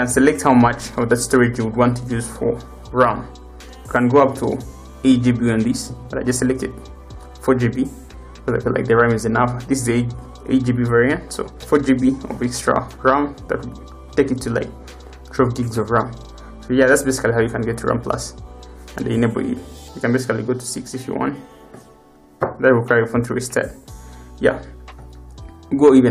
can select how much of the storage you would want to use for RAM you can go up to 8 GB on this but I just selected 4 GB because I feel like the RAM is enough this is the 8, GB variant so 4 GB of extra RAM that would take it to like 12 gigs of RAM so yeah that's basically how you can get to RAM plus and enable it. you can basically go to 6 if you want that will require your phone to restart yeah go even